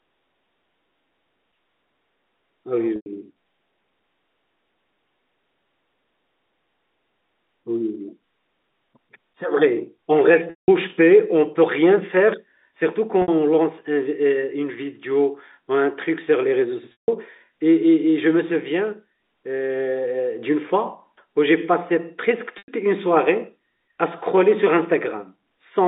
ah oui, oui, oui. oui. C'est vrai, on reste bouche bée, on peut rien faire, surtout quand on lance un- euh, une vidéo ou un truc sur les réseaux sociaux. Et, et- et je me souviens euh, d'une fois où j'ai passé presque toute une soirée à scroller sur Instagram sans